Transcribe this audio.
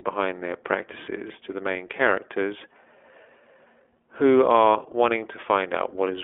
behind their practices to the main characters who are wanting to find out what is